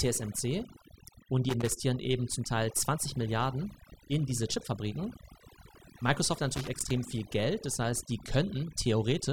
TSMC und die investieren eben zum Teil 20 Milliarden in diese Chipfabriken. Microsoft hat natürlich extrem viel Geld, das heißt, die könnten theoretisch